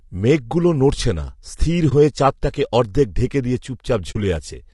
মেঘগুলো নড়ছে না, স্থির হয়ে চাঁদটাকে অর্ধেক ঢেকে দিয়ে চুপচাপ ঝুলে আছে